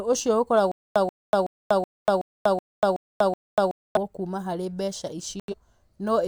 ũcio ũkoragwo kuuma harĩ mbeca icio no